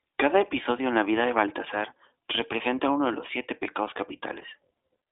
Cada episodio en la vida de Baltasar representa uno de los siete pecados capitales.